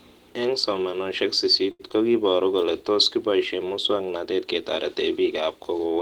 Eng' somanoshek sisit ko kiiparu kole tos kipoishe muswog'natet ketarete piik ab kokowet